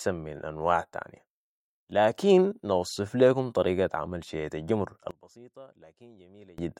من انواع تانية، لكن نوصف ليكم طريقة عمل شية الجمر البسيطة لكن جميلة جداً